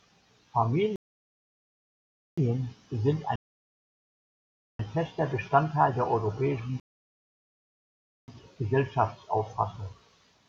Familien sind ein fester Bestandteil der europäischen Gesellschaftsauffassung.